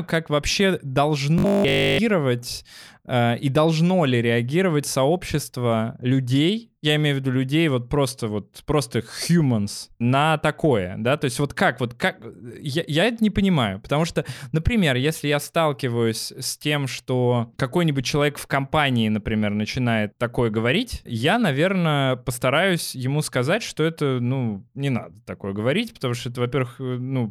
как вообще должно реагировать э, и должно ли реагировать сообщество людей, я имею в виду людей, вот просто вот, просто humans на такое, да, то есть вот как, вот как, я, я это не понимаю, потому что, например, если я сталкиваюсь с тем, что какой-нибудь человек в компании, например, начинает такое говорить, я, наверное, постараюсь ему сказать, что это, ну, не надо такое говорить, потому что это, во-первых, э, ну,